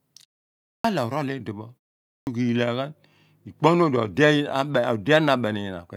mala orool iduon eloh ikpoonu di odea na abeni yina